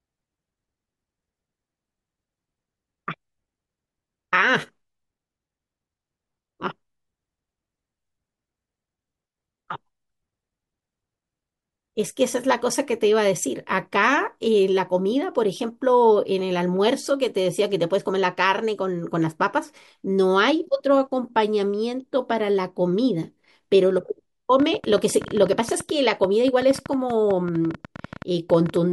ajá, ajá. Es que esa es la cosa que te iba a decir. Acá eh, la comida, por ejemplo, en el almuerzo que te decía que te puedes comer la carne con, con las papas, no hay otro acompañamiento para la comida. Pero lo que se come, lo que se- lo que pasa es que la comida igual es como mm, eh,